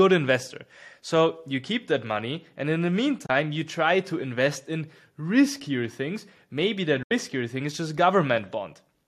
good investor. So you keep that money, and in the meantime, you try to invest in riskier things. Maybe that riskier thing is just government bond.